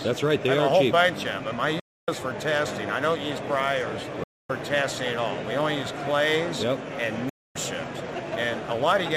That's right. They and are cheap. a whole cheap. bunch of them. I use those for testing. I don't use briars for testing at all. We only use clays yep. and meerschaums. And a lot of you